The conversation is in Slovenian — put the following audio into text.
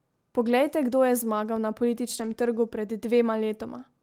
Poglejte, kdo je zmagal na političnem trgu pred dvema letoma!